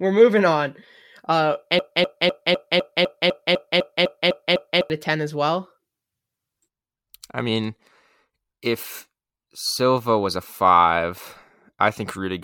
we're moving on. Uh, of ten as well. I mean, if Silva was a five, I think Rudiger